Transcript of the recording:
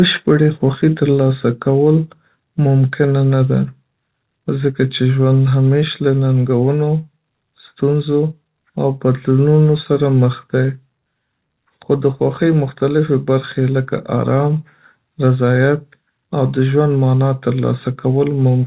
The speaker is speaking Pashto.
بشپړې خوښۍ ترلاسه کول ممکنه نه ده، ځکه چې ژوند همیشه له ننګونو، ستونزو او بدلونونو سره مخ دی. خو د خوښۍ مختلفې برخې لکه آرام، رضايت، او د ژوند معنا ترلاسه کول